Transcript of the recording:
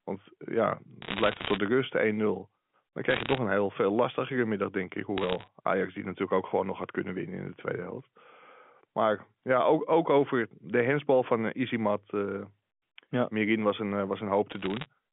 Want ja, blijft het tot de rust 1-0. Dan krijg je toch een heel veel lastigere middag, denk ik. Hoewel Ajax die natuurlijk ook gewoon nog had kunnen winnen in de tweede helft. Maar ja, ook, ook over de hensbal van eh, Isimat. Eh, ja. Mirin was een, eh, was een hoop te doen.